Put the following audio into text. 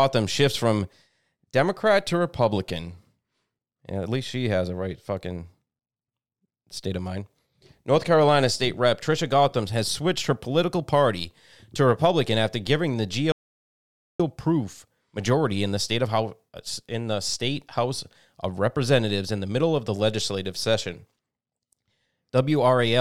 Cotham shifts from Democrat to Republican. Yeah, at least she has a right fucking state of mind. North Carolina state rep Tricia Cotham has switched her political party to Republican after giving the GOP veto-proof majority in the state of house in the state house of representatives in the middle of the legislative session. WRAL